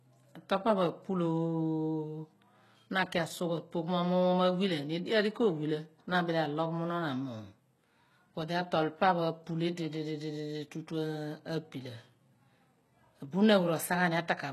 atol pa pho apul oooh na aki asugh apoogh ughumo ma wila ni edighi iyaar di ko wila na abile alugh mu non amuum ku odi atol pa pho apul ididididi tutu abila abunin awe rosa gjan ni ataka